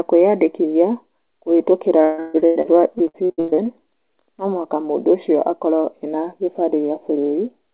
kwĩyandĩkithia, kũhĩtũkĩra rũrenda rwa E-Citizen, no mũhaka mũndũ ũcio akorũo ena gĩbandĩ gĩa bũrũri,